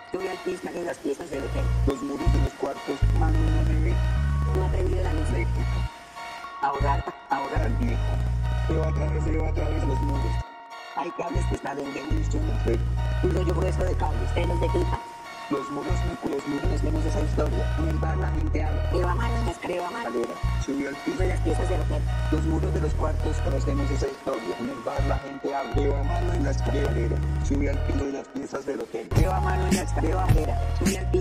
soy artista. de las piezas del hotel. Los muros de los cuartos. Mano no me ve. No aprendí de la luz eléctrica. Ahorrar, ahorrar al viejo. Lleva otra vez, lleva través través los muros. Hay cables que salen de un rollo grueso de cables, pelos de pipa. Los muros, los muros, vemos esa historia. En el bar la gente la subió al piso de las piezas del hotel. Los muros de los cuartos conocemos esa historia. En el bar la gente abrió a mano en la escalera, subió al piso de las piezas del hotel. a mano en la escalera, subió al